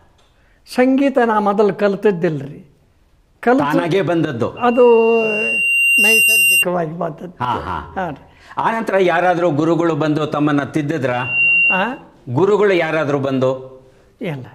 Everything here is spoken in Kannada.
ಸಂಗೀತ ನಾ ಮೊದಲು ಕಲಿತದ್ದಿಲ್ಲ ರೀ ಕಲಿತಾಗೆ ಬಂದದ್ದು ಅದು ನೈಸರ್ಗಿಕವಾಗಿ ಬಂದದ್ದು ಹಾಂ ಆನಂತರ ಯಾರಾದರೂ ಗುರುಗಳು ಬಂದು ತಮ್ಮನ್ನು ತಿದ್ದಿದ್ರ ಗುರುಗಳು ಯಾರಾದರೂ ಬಂದು ಇಲ್ಲ